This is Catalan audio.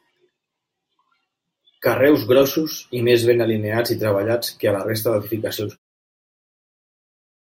Carreus grossos i més ben alineats i treballats que la resta d'edificacions properes.